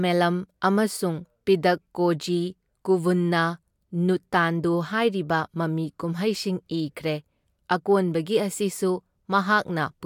ꯑꯃꯁꯨꯡ ꯄꯤꯗꯛꯀꯣꯓꯤ ꯀꯨꯚꯨꯟꯅ ꯅꯨꯠꯇꯥꯟꯗꯨ ꯍꯥꯏꯔꯤꯕ ꯃꯃꯤ ꯀꯨꯝꯍꯩꯁꯤꯡ ꯏꯈ꯭ꯔꯦ, ꯑꯀꯣꯟꯕꯒꯤ ꯑꯁꯤꯁꯨ ꯃꯍꯥꯛꯅ